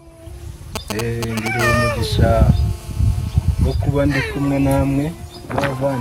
eh, ngiriye umugisha wo kuba ndi kumwe namwe n'abavandimwe